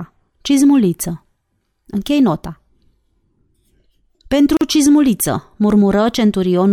Cizmuliță. Închei nota. Pentru cizmuliță, murmură centurionul